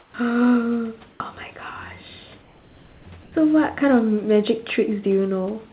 oh my gosh so what kind of magic tricks do you know